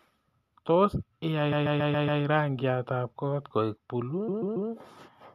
Tos iyai rangyatab koot keok puluu